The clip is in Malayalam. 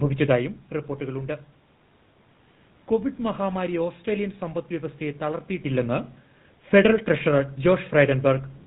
സംഭവിച്ചതായും റിപ്പോർട്ടുകളുണ്ട് കോവിഡ് മഹാമാരി ഓസ്ട്രേലിയൻ സമ്പദ് വ്യവസ്ഥയെ തളർത്തിയിട്ടില്ലെന്ന് ഫെഡറൽ ട്രഷറർ ജോഷ് ഫ്രൈഡൻബർഗ്